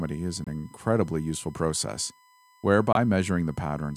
is an incredibly useful process whereby measuring the patterns